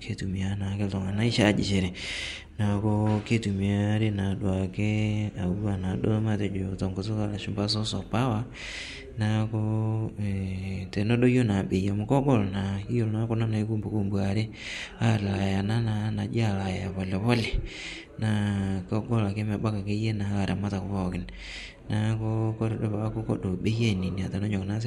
kitumia iltung'ana aichajishore neeku kitumiari duake enaa source of power tenedoyio bei amu kegol naa keyieu naa alaya polepole naa kegol ake mebaiki elaramatak pookin